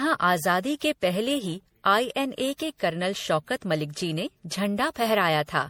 आज़ादी के पहले ही आई एन ए के कर्नल शौकत मलिक जी ने झंडा फहराया था।